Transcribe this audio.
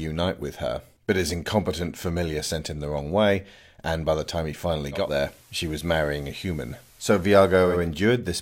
reunite with her, but his incompetent familiar sent him the wrong way, and by the time he finally got there, she was marrying a human. So Viago endured this